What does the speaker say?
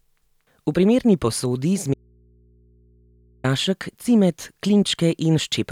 V primerni posodi prašek, cimet, klinčke in ščepec